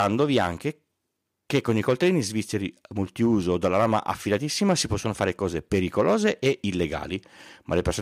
anche che con i coltelli svizzeri multiuso o dalla lama affilatissima si possono fare cose pericolose e illegali, ma le persone